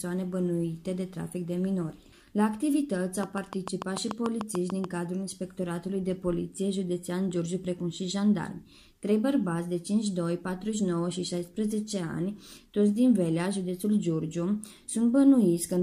persoane bănuite de trafic de minori. La activități au participat și polițiști din cadrul Inspectoratului de Poliție Județean Giurgiu, precum și jandarmi. Trei bărbați de 52, 49 și 16 ani, toți din Velea, județul Giurgiu, sunt bănuiți că în